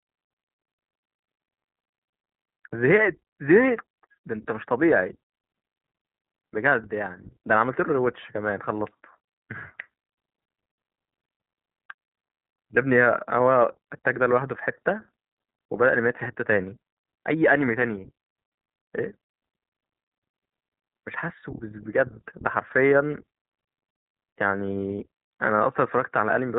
زهقت زهقت ده انت مش طبيعي بجد يعني ده انا عملت له ريواتش كمان خلصته يا ابني هو التاج ده لوحده في حتة وبدأ الانميات في حتة تاني اي انمي تاني ايه مش حاسه بز- بجد ده حرفيا يعني انا اصلا اتفرجت على انمي